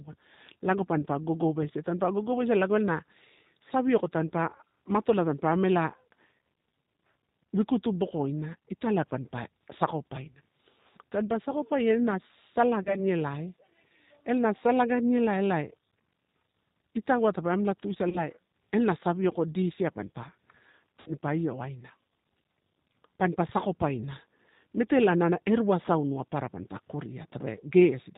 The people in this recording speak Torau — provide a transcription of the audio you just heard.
lago pampa gogowesia, tampa gogowesia lago ena savioko matola tampa amela wikutu bokoina italai pampa sakopaina. Tanpa so kopaina ena salagaini elae, ena salagani elae elae itavai tape amela tuisala savioko isiai panipa io waina, panpa sakopaina. Metela na erua saunu apara tampa kuria tape gesi,